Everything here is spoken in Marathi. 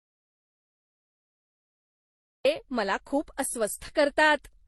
मला खूप अस्वस्थ करतात.